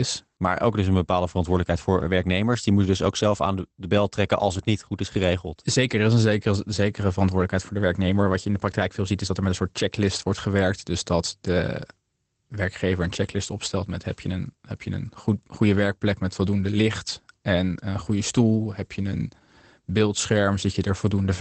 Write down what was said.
is. Maar ook dus een bepaalde verantwoordelijkheid voor werknemers. Die moeten dus ook zelf aan de bel trekken als het niet goed is geregeld. Zeker, er is een zekere, zekere verantwoordelijkheid voor de werknemer. Wat je in de praktijk veel ziet, is dat er met een soort checklist wordt gewerkt. Dus dat de werkgever een checklist opstelt met heb je een, heb je een goed, goede werkplek met voldoende licht en een goede stoel? Heb je een beeldscherm? Zit je er voldoende